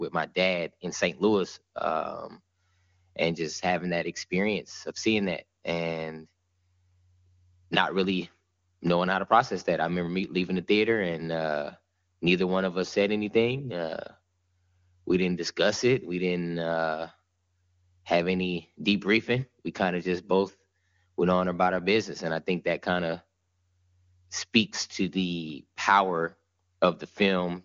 with my dad in St. Louis um, and just having that experience of seeing that and not really knowing how to process that. I remember me leaving the theater and uh, neither one of us said anything. Uh, we didn't discuss it. We didn't uh, have any debriefing. We kind of just both went on about our business. And I think that kind of speaks to the power of the film,